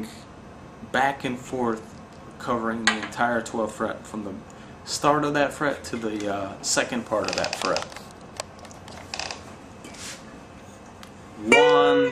back and forth covering the entire 12th fret from the start of that fret to the uh, second part of that fret. One,